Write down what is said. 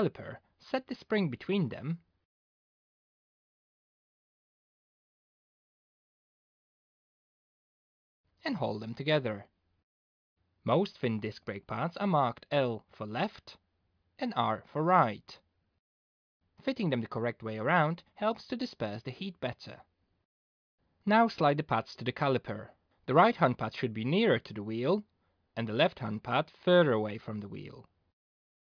caliper, set the spring between them and hold them together. Most finned disc brake pads are marked L for left and R for right. Fitting them the correct way around helps to disperse the heat better. Now slide the pads to the caliper. The right hand pad should be nearer to the wheel and the left hand pad further away from the wheel.